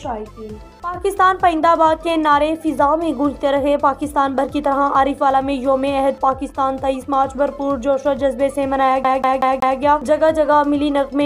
खुशाई की पाकिस्तान परिंदाबाद के नारे फिजा में गूंजते रहे पाकिस्तान भर की तरह आरिफवाला में योम अहद पाकिस्तान तेईस मार्च भरपूर जोश और जज्बे से मनाया गया जगह जगह मिली नगमे